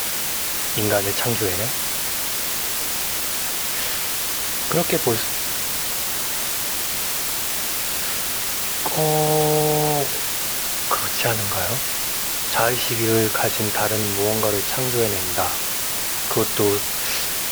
인간을 창조해낸? 그렇게 볼 수, 어, 그렇지 않은가요? 자의식을 가진 다른 무언가를 창조해낸다. 그것도